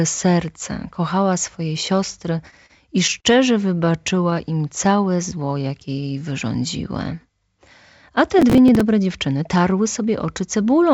serce, kochała swoje siostry i szczerze wybaczyła im całe zło, jakie jej wyrządziły. A te dwie niedobre dziewczyny tarły sobie oczy cebulą,